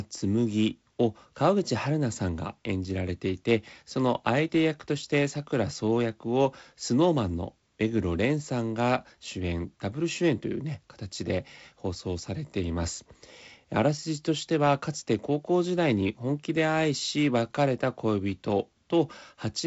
紬を川口春奈さんが演じられていて、その相手役として桜総役をスノーマンの目黒蓮さんが主演、ダブル主演というね、形で放送されています。あらすじとしては、かつて高校時代に本気で愛し別れた恋人と8